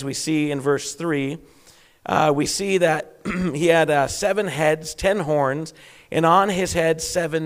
we see in verse 3, uh, we see that he had uh, seven heads, ten horns, and on his head, seven